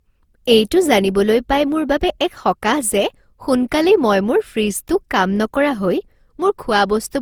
এইটো জানিবলৈ পাই মোৰ বাবে এক সকাহ যে সোনকালেই মই মোৰ ফ্ৰিজটো কাম নকৰা হৈ মোৰ খোৱাবস্তুবোৰ